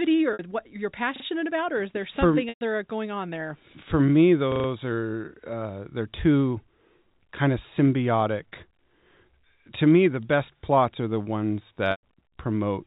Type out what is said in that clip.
or what you're passionate about, or is there something other going on there? For me, those are uh, they're two kind of symbiotic. To me, the best plots are the ones that promote